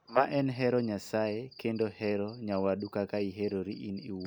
Ma en �hero Nyasaye� kendo �hero nyawadu kaka ihero in iwuon�